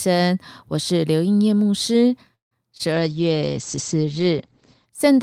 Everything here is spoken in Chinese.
声。我是刘英业牧师。十二月十四日，圣